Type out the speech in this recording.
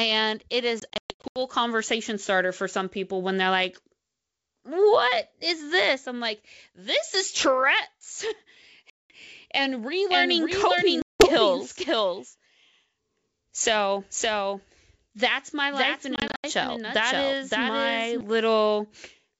and it is a cool conversation starter for some people when they're like, what is this? I'm like, this is Tourette's and relearning coping skills. So that's my life in a nutshell. That is my little